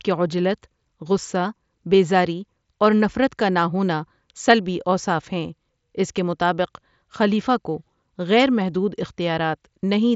جبکہ عجلت، غصہ، بے زاری اور نفرت کا نہ ہونا سلبی اوصاف ہیں اس کے مطابق خلیفہ کو غیر محدود اختیارات نہیں